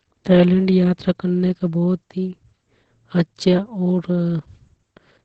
थाईलैंड यात्रा करने का बहुत ही अच्छा और